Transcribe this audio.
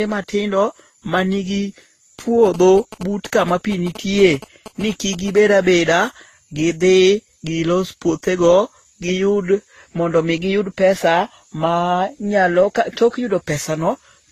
matindo manigi puodho but kama pi nitie ni kik gibed abeda. Gidhi, gilos puothe go giyud, mondo mi giyud pesa manyalo tok yudo pesa no